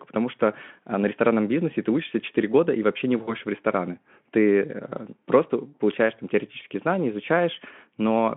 потому что э, на ресторанном бизнесе ты учишься 4 года и вообще не выходишь в рестораны. Ты э, просто получаешь там теоретические знания, изучаешь, но